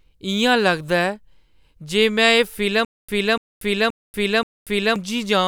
इ'यां लगदा ऐ जे में एह् फिल्म खुंझी